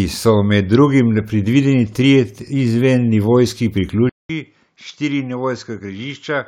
so, med drugim, predvideni trije izvennivojski priključki, štiri nivojska križišča